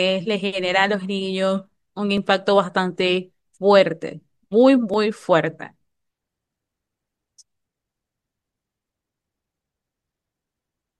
le genera a los niños un impacto bastante fuerte, muy, muy fuerte.